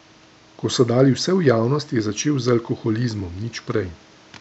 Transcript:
Ko so dali vse v javnost je začel z alkoholizmom nič prej.